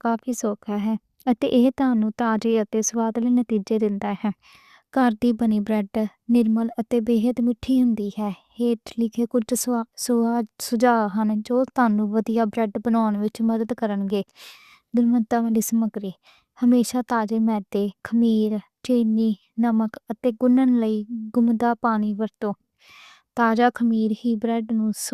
کافی سوکھا ہے۔ اتے ایہ تہانوں تازہ اتے سوادلی نتیجے دِندا ہے۔ کار دی بنی بریڈ نرم اتے بہت مِٹھّی ہو جاندی ہے۔ ایہ لیجے کچھ سوہنے سجھاؤ جو تہانوں بریڈ بناؤݨ وِچ مدد کرنے گے۔ سامگری ہمیشہ تازہ رکھو تے خمِیر، چینی، نمک اتے گُندن لئی گُنگا پانی ورتو۔ تازہ خمِیر ہی بریڈ نوں